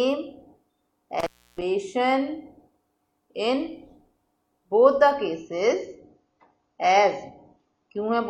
elevation in both the cases as क्यों है